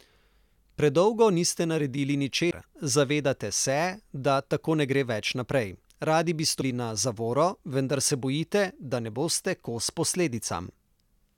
Predolgo niste naredili ničesar, zavedate se, da tako ne gre več naprej, radi bi stopili na zavoro, vendar se bojite, da ne boste kos posledicam.